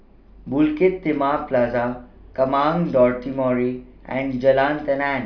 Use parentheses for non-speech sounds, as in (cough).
Bukit Timah Plaza (unintelligible) and Jalan Tenang